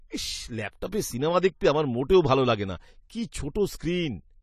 ইস্‌! ল্যাপটপে সিনেমা দেখতে আমার মোটেও ভালো লাগে না। কি ছোট স্ক্রীন!